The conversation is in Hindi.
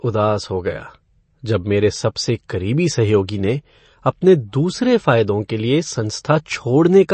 उदास हो गया जब मेरे सबसे करीबी सहयोगी ने अपने दूसरे फ़ायदों के लिए संस्था छोड़ने का